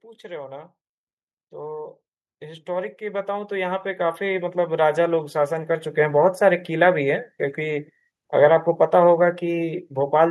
पूछ रहे हो ना तो हिस्टोरिक की बताऊं तो यहाँ पे काफी मतलब राजा लोग शासन कर चुके हैं बहुत सारे किला भी है क्योंकि अगर आपको पता होगा कि भोपाल